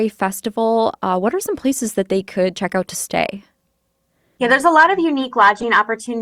day festival, uh, what are some places that they could check out to stay? Yeah, there's a lot of unique lodging opportunities.